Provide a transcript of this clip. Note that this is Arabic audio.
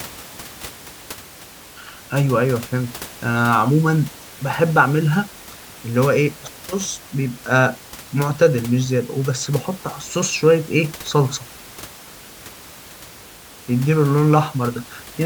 ايوه ايوه فهمتك انا عموما بحب اعملها اللي هو ايه الصوص بيبقى معتدل مش زياده وبس بحط على الصوص شويه ايه صلصه يديله اللون الاحمر ده في